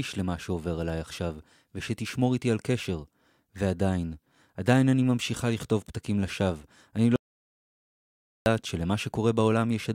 למה שעובר עליי עכשיו, ושתשמור איתי על קשר. ועדיין, עדיין אני ממשיכה לכתוב פתקים לשווא. אני לא יודעת שלמה שקורה בעולם יש